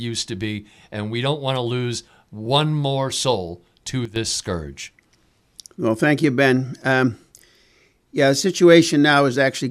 used to be. And we don't want to lose one more soul to this scourge. Well, thank you, Ben. Um, yeah, the situation now has actually